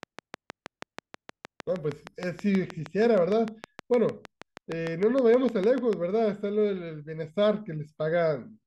No, pues eh, si existiera, ¿verdad? Bueno, eh, no nos vayamos tan lejos, ¿verdad? Está lo del del bienestar que les pagan